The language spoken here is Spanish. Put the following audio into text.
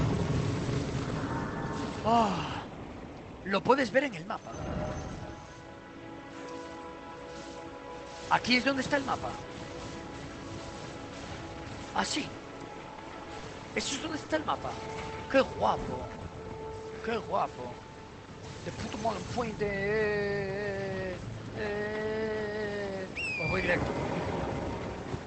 Ah, lo puedes ver en el mapa. Aquí es donde está el mapa. Así. Ah, Eso es donde está el mapa. ¡Qué guapo! ¡Qué guapo! De puto modo fuente! Eh, eh, eh. Pues voy directo.